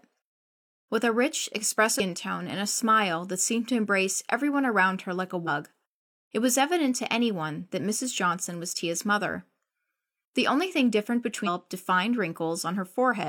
With a rich, espresso skin tone and a smile that seemed to embrace everyone around her like a hug, it was evident to anyone that Mrs. Johnson was Tia's mother. The only thing different between developed defined wrinkles on her forehead